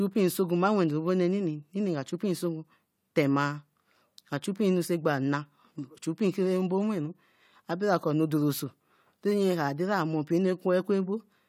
mpee nsoegwu, mba wen durobi nee nee, nee nee nga chu mpee nsoegwu tema, ka chu mpee anu egba nna, chu mpikele mbo wenru abelaku anu doroso, tinrin nye kara dera kra more mpee anu akwe kwe abo